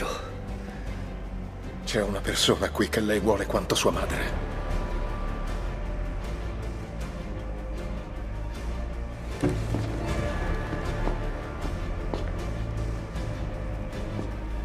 C'è una persona qui che lei vuole quanto sua madre. Thank you.